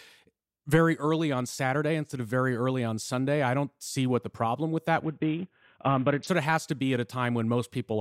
very early on Saturday instead of very early on Sunday. I don't see what the problem with that would be, um, but it sort of has to be at a time when most people